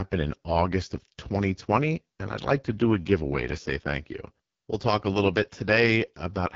happen in August of 2020, and I'd like to do a giveaway to say thank you. We'll talk a little bit today about